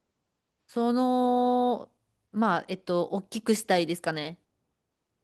その、まあ、えっと、大きくしたいですかね。